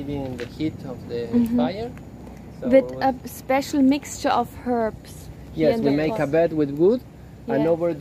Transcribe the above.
receiving the heat of the mm -hmm. fire. So with a special mixture of herbs. Yes, we make a bed with wood, and over